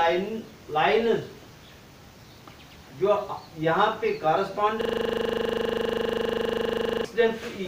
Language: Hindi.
लाइन लाइनस जो यहाँ पे corresponds coincident to